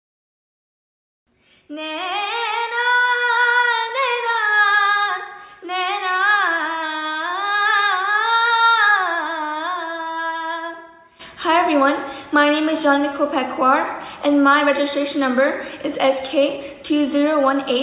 everyone, my name is John Nicole Pekwar and my registration number is SK2018365.